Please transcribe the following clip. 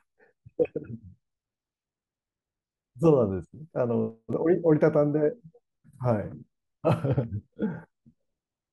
そうなんです。あの、折り、折りたたんで、はい。